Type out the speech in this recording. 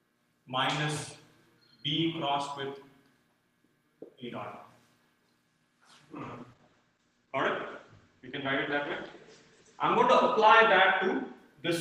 minus B crossed with A dot. Alright? You can write it that way. I'm going to apply that to this